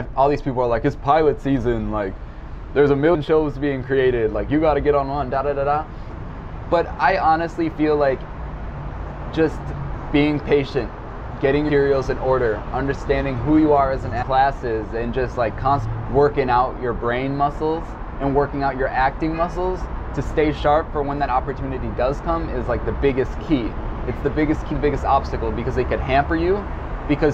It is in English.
if all these people are like, it's pilot season, like there's a million shows being created, like you got to get on one, da da da da. But I honestly feel like just being patient, getting your materials in order, understanding who you are as an classes, and just like constantly working out your brain muscles and working out your acting muscles to stay sharp for when that opportunity does come is like the biggest key. It's the biggest key the biggest obstacle because it could hamper you because